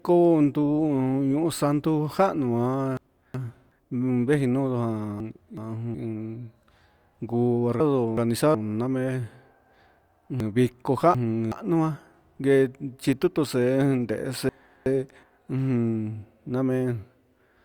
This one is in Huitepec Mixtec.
kondu nuu nu sando janoa veniyudu jaán, iin hú organizado naven viko ngano ja nguen chitutuxen, ndexen ujun namén